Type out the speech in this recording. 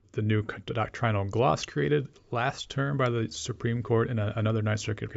the new doctrinal gloss created last term by the Supreme Court and a, another Ninth Circuit could